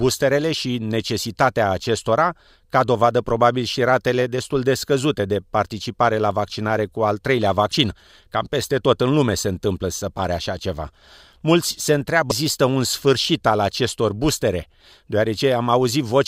busterele și necesitatea acestora, ca dovadă probabil și ratele destul de scăzute de participare la vaccinare cu al treilea vaccin. Cam peste tot în lume se întâmplă să pare așa ceva. Mulți se întreabă există un sfârșit al acestor bustere, deoarece am auzit voci